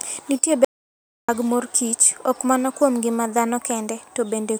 Nitie mag mor kich, ok mana kuom ngima dhano kende, to bende